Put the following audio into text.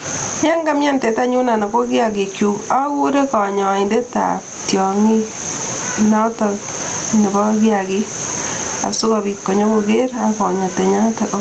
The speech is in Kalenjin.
Yon kamian tetanyun anan ko kiyagikyuk agure kanyoindetap tiong'ik notok nepo kiyagik asikopiit konyokogeer ak konya tanyatoton ak